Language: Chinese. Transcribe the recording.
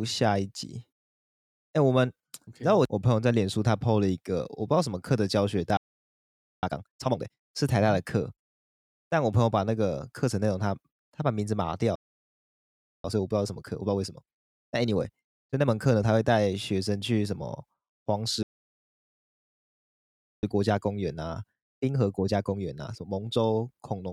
下一集。哎，我们然后我我朋友在脸书他 PO 了一个我不知道什么课的教学大纲，超猛的，是台大的课。但我朋友把那个课程内容他他把名字码掉，所以我不知道是什么课，我不知道为什么。但 anyway，就那门课呢，他会带学生去什么黄石国家公园啊、冰河国家公园啊、什么蒙州恐龙